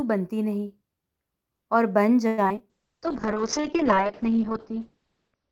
बनती नहीं और बन जाएं तो भरोसे के लायक नहीं होती